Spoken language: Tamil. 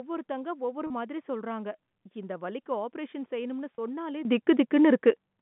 ஒவ்வொருத்தங்க ஒவ்வொரு மாதிரி சொல்றாங்க... இந்த வலிக்கு ஆப்பரேஷன் செய்யனும்னு சொன்னாலே திக்கு திக்குன்னு இருக்கு